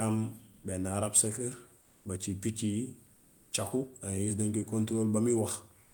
am benn rab sa kër ba ci picci yi, caxu. Daŋay gis dañu koy controler ba muy wax